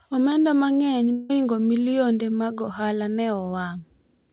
omenda mang'eny mohingo milionde mag ohala ne owang'